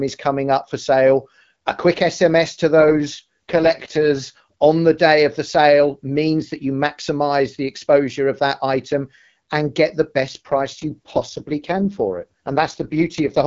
is coming up for sale. A quick SMS to those collectors on the day of the sale means that you maximize the exposure of that item and get the best price you possibly can for it. And that's the beauty of the